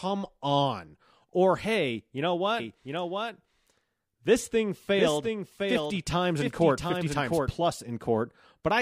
Come on. Or, hey, you know what? This thing failed 50 times in court, 50 times plus in court, but I